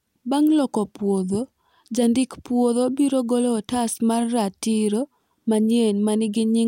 Bang' loko puodho jandik puodho biro golo otas mar ratiro manyien ma nigi nying